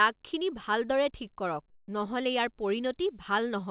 দাগখিনি ভালদৰে ঠিক কৰক, নহ'লে ইয়াৰ পৰিণতি ভাল